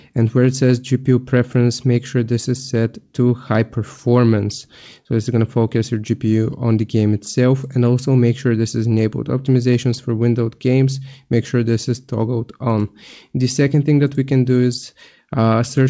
and where it says GPU preference make sure this is set to high performance so it's going to focus your GPU on the game itself and also make sure this is enabled optimizations for windowed games make sure this is toggled on the second thing that we can do is uh, search